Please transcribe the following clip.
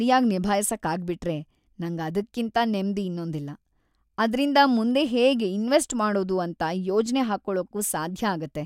ಸರ್ಯಾಗ್ ನಿಭಾಯ್ಸಕ್‌ ಆಗ್ಬಿಟ್ರೆ ನಂಗದ್ಕಿಂತ ನೆಮ್ದಿ ಇನ್ನೊಂದಿಲ್ಲ, ಅದ್ರಿಂದ ಮುಂದೆ ಹೇಗ್‌ ಇನ್ವೆಸ್ಟ್‌ ಮಾಡೋದು ಅಂತ ಯೋಜ್ನೆ ಹಾಕೊಳಕ್ಕೂ ಸಾಧ್ಯ ಆಗತ್ತೆ.